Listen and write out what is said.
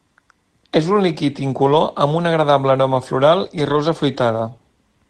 És un líquid incolor amb una agradable aroma floral i rosa afruitada.